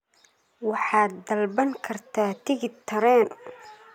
waxaad dalban kartaa tigidh tareen